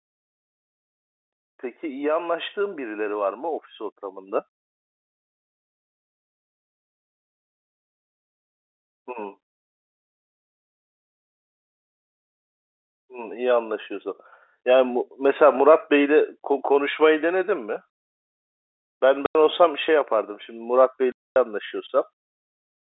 peki iyi anlaştığın birileri var mı ofis ortamında? Hı, hı, iyi anlaşıyorsun. Yani mu- mesela Murat Bey'le ko- konuşmayı denedin mi? Ben olsam şey yapardım. Şimdi Murat Bey'le anlaşıyorsam